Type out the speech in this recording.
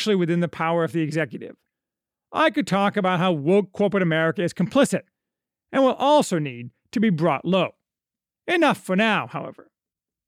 within the power of the executive. I could talk about how woke corporate America is complicit and will also need to be brought low. Enough for now, however.